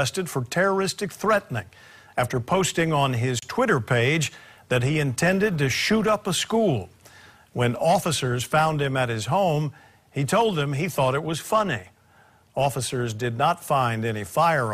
arrested for terroristic threatening after posting on his Twitter page that he intended to shoot up a school. When officers found him at his home, he told them he thought it was funny. Officers did not find any